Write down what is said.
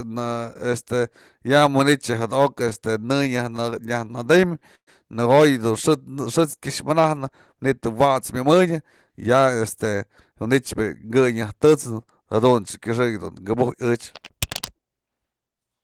në este, ya manytë jadaok në nyaj nëkëtemëm në ko'o dun xë'ëts kyëx manajnë manytë wat's myamënyë y ya este manytë bi'i kë nyaj tët'snë jadun kyëxëk këbujy ëch.